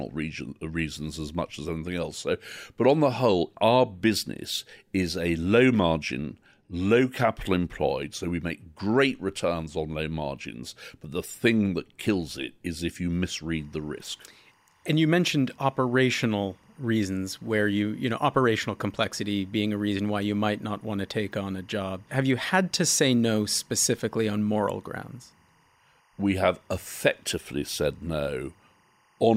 region, reasons as much as anything else. So, but on the whole, our business is a low margin, low capital employed, so we make great returns on low margins. But the thing that kills it is if you misread the risk. And you mentioned operational reasons where you, you know, operational complexity being a reason why you might not want to take on a job. Have you had to say no specifically on moral grounds? we have effectively said no on